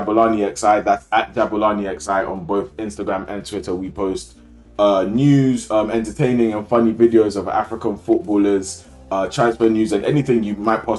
Jabulani XI. That's at Jabulani XI on both Instagram and Twitter. We post uh, news, um, entertaining, and funny videos of African footballers uh, transfer news and anything you might